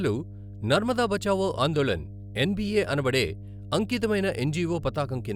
Narmada Bachao Andolan, NBA అనబడే అంకితమైన NGO పతాకం కింద